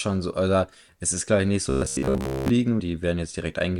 schon so, also es ist glaube ich nicht so, dass die irgendwo rumliegen die werden jetzt direkt